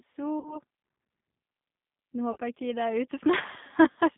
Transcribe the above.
Så nå håper jeg tida er ute snart.